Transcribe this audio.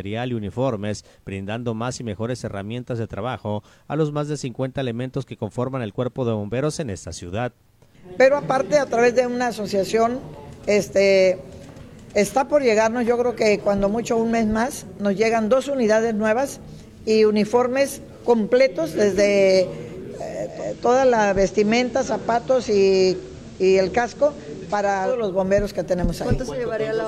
material y uniformes, brindando más y mejores herramientas de trabajo a los más de 50 elementos que conforman el cuerpo de bomberos en esta ciudad. Pero aparte, a través de una asociación, este, Está por llegarnos, yo creo que cuando mucho un mes más, nos llegan dos unidades nuevas y uniformes completos desde eh, toda la vestimenta, zapatos y, el casco para todos los bomberos que tenemos ahí. ¿Cuánto se llevaría la